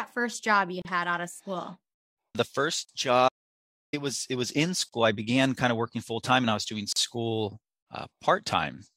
that first job you had out of school? The first job, it was it was in school. I began kind of working full time, and I was doing school uh, part time.